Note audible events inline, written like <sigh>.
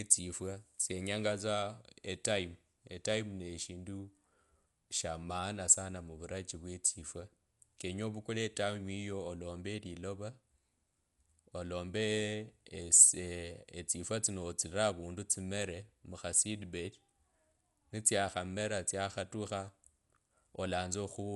tsifwa tsyenyanga tsa <hesitation> etime etime neshindu sha maana sana muvuranji vee tsifwa kenye ovukule etime yiyo olombe lilova olombe <hesitation> ee etsifwa tsino otsira avundu tsimele kuha seedbed ni tsakhamera tsakhatukha alanza